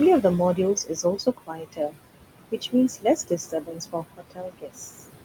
of the modules is also quieter which means less disturbance for hotel guests